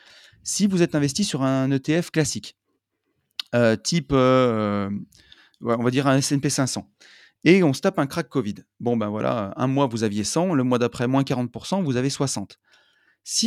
si vous êtes investi sur un ETF classique, euh, type, euh, on va dire un S&P 500, et on se tape un crack Covid. Bon ben voilà, un mois vous aviez 100, le mois d'après moins 40%, vous avez 60. Si